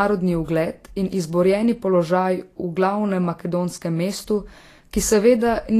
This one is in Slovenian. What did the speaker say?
mednarodni ugled in izborjeni položaj v glavnem makedonskem mestu, ki seveda